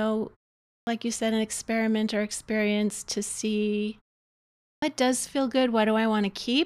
know, like you said, an experiment or experience to see what does feel good? What do I want to keep?